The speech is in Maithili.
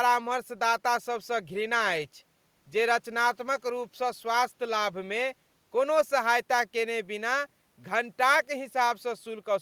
परामर्शदातासभसँ घृणा अछि जे रचनात्मक रूपसँ स्वास्थ्य लाभमे कोनो सहायता केने बिना घण्टाक हिसाबसँ शुल्क